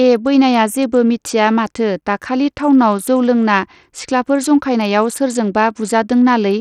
ए बैनाया जेबो मिथिया माथो दाखालि थावनाव जौ लोंना सिख्लाफोर जंखायनायाव सोरजोंबा बुजादोंनालै!.